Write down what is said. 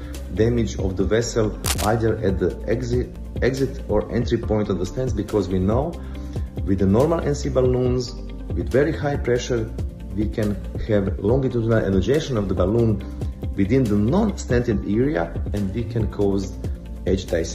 damage of the vessel either at the exit, exit or entry point of the stents because we know with the normal NC balloons with very high pressure, we can have longitudinal elongation of the balloon within the non-stented area and we can cause edge